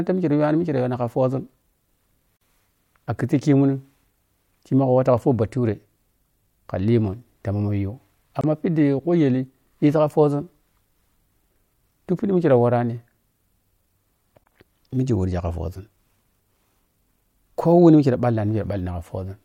ti yuwan mike yi ka fozun a ki zii ku mmun kumu watu ka fobature ka limun ta mu munyun a kudi kujel ɗhita ka fozun duk phiɗi ike ta warani mikewar ghi ka fozun koh ni mike ta phallna phallna ka fazun.